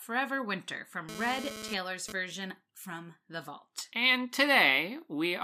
Forever Winter from Red Taylor's version from The Vault. And today, we